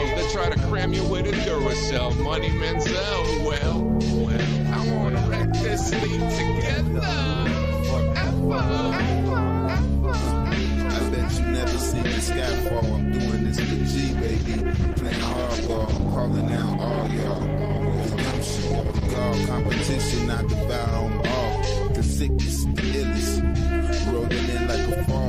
They try to cram you with a Duracell. Money Menzel, well, well, I wanna wreck this thing together. Forever, I bet you never seen the sky fall. I'm doing this for G, baby. Playing hardball, calling out all y'all.